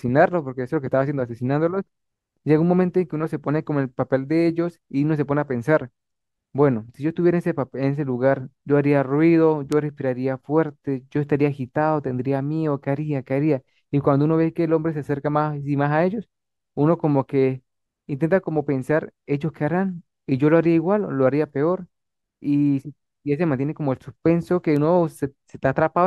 asesinarlos, porque eso es lo que estaba haciendo, asesinándolos, llega un momento en que uno se pone como en el papel de ellos y uno se pone a pensar. Bueno, si yo estuviera en ese, pap- en ese lugar, yo haría ruido, yo respiraría fuerte, yo estaría agitado, tendría miedo, ¿qué haría? ¿Qué haría? Y cuando uno ve que el hombre se acerca más y más a ellos, uno como que intenta como pensar, ellos qué harán, y yo lo haría igual, o lo haría peor, y, y ese mantiene como el suspenso que uno se, se está atrapado